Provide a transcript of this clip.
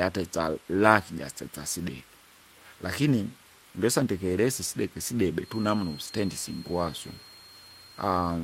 ataitsa lahia syesa sideke. Lakini ngesandikerese isideke isidebe, tunamno isitende isingwasu,